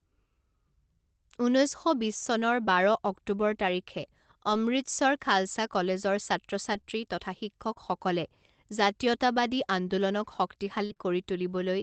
ঊনৈছ শ বিছ চনৰ বাৰ অক্টোবৰ তাৰিখে অমৃতসৰ খালসা কলেজৰ ছাত্ৰ ছাত্ৰী তথা শিক্ষকসকলে জাতীয়তাবাদী আন্দোলনক শক্তিশালী কৰি তুলিবলৈ